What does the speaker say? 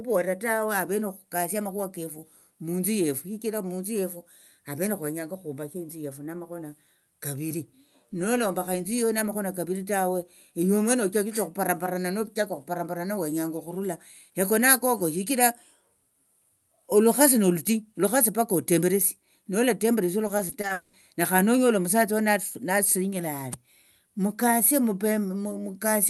tawe avene khukasie amakhuwa kefu munthu yefu shichira avene khwenyanga khumbashe inthu yefu namakhono kaviri nolombakha inthu yiyo namakhono kaviri tawe iwe omwene ochachetsa okhuparaparana nochaka okhuparaparana wenyanga okhurula yako nakoko shichira olukhasi nolutinyu olukhasi paka otemberesie nolatemberesia olukhasi tawe nekhandi nonyola omusatsa wuo nasi nalisinyilale mukasi mupe momumbolere